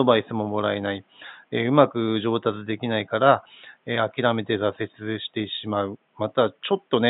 バイスももらえない。えー、うまく上達できないから、えー、諦めて挫折してしまう。また、ちょっと